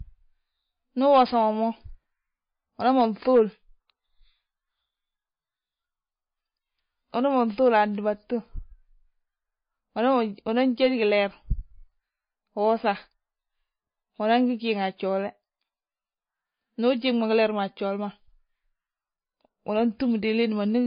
ndu uwosa ma mo, unana ŧuul, unanman ŧuulu andúbatu, umanan jédi gileer, uwosa, unan gi jiiŋi a gjoole ngu ujiiŋ mo gileer ma a gjooli ma, unan túm diliin ma ndi